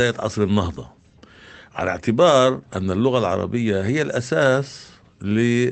عصر النهضة على اعتبار أن اللغة العربية هي الأساس